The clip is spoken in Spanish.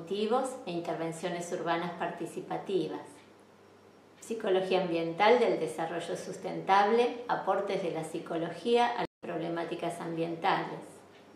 cognitivos e intervenciones urbanas participativas, psicología ambiental del desarrollo sustentable, aportes de la psicología a problemáticas ambientales